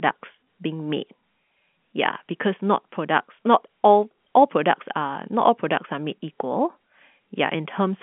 products being made? Yeah, because not products, not all all products are not all products are made equal. Yeah, in terms